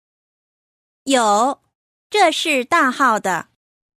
有。这是大号的。